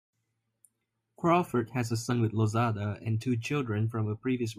Crawford has a son with Lozada and two children from a previous